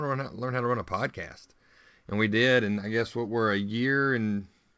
want to how, learn how to run a podcast. And we did. And I guess what we're a year and